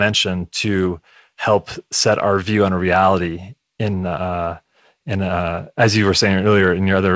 dimension to help set our view on reality in uh, in uh, as you were saying earlier in your